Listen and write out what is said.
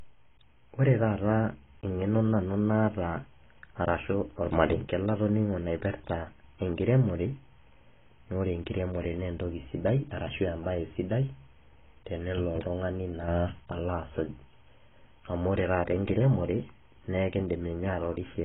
ore taata engeno nanu naata arashu ormarenke latonngo naipirta enkiremore, naa ore enkiremore naa entoki sidia, ashu ebae sidai tenelo, oltungani naa alo asuj. amu ore taata enkiremore, naa ekidim ninye atorishe